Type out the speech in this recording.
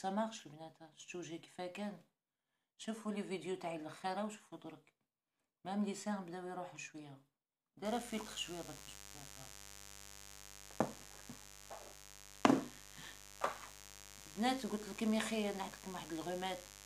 سا مارش البنات شتو وجهي كيفاه كان شوفوا لي فيديو تاعي الخيره وشوفوا درك مام لي ساهم بداو يروحوا شويه دايره فيلتخ شويه برك مش بزاف بنات قلت لكم يا خي انا لكم واحد الغماد